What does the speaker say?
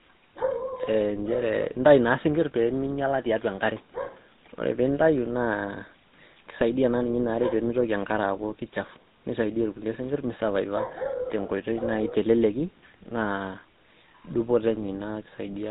nchere ntau naa sinkir peminyiala tiatua enkare . ore pintayu naa kisaidia naa ninye ina are pemitoki enkare aku kichafu ,nisaida irkulie sinkir misaivaiva tenkoitoi nai teleleki naa dupoto enye ina isaidia